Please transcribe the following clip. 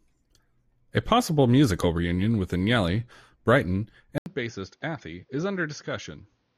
A possible musical reunion with Agnelli, Brighton, and bassist Athey is under discussion.